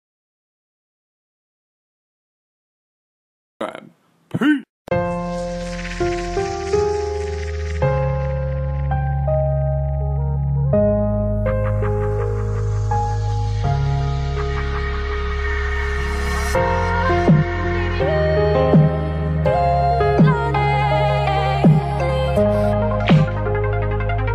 get. subscribe. Peace!